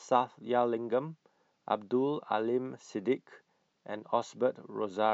Sathyalingam Abdul Aleem Siddique and Osbert Rozario